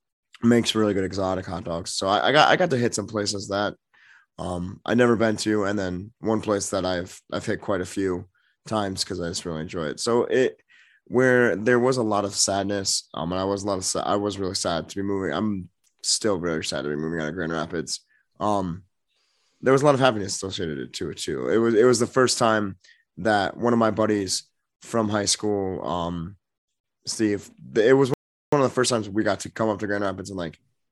makes really good exotic hot dogs. So I, I got I got to hit some places that um, I'd never been to, and then one place that I've I've hit quite a few times because I just really enjoy it. So it where there was a lot of sadness, um, and I was a lot of I was really sad to be moving. I'm still very sad to be moving out of Grand Rapids. Um, there was a lot of happiness associated to it too. It was it was the first time that one of my buddies from high school um Steve. It was one of the first times we got to come up to Grand Rapids and like